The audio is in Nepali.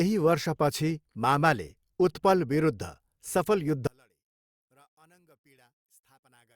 केही वर्षपछि मामाले उत्पल विरुद्ध सफल युद्ध लडे र अनङ्गपिडा स्थापना